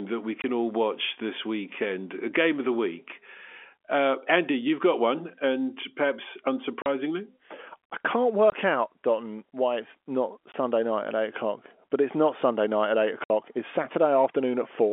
that we can all watch this weekend, a game of the week. Uh, Andy, you've got one, and perhaps unsurprisingly, I can't work out, Dotun, why it's not Sunday night at eight o'clock. But it's not Sunday night at eight o'clock. It's Saturday afternoon at four.